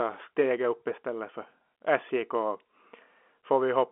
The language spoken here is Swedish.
ta steget upp istället för SJK. Får vi hoppas